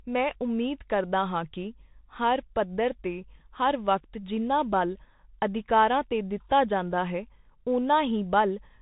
ਮੈਂ ਉਮੀਦ ਕਰਦਾ ਹਾਂ ਕਿ ਹਰ ਪੱਧਰ ਤੇ ਹਰ ਵਕਤ ਜਿੰਨਾ ਬਲ ਅਧਿਕਾਰਾਂ ਤੇ ਦਿੱਤਾ ਜਾਂਦਾ ਹੈ, ਉਨਾ ਹੀ ਬਲ